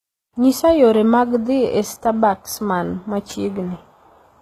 nyisa yore mag dhi e starbucks man machiegni